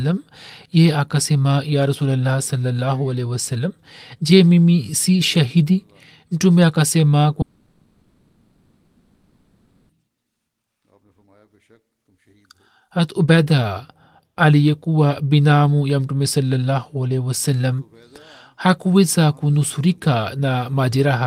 ye akasema ya rasulllah salallahu alaihi wasallam je mimi si shahidi mtume akasema kwamba hat ubeda aliyekuwa binamu ya mtume salallahu alaihi wasallam hakuweza kunusurika na majeraha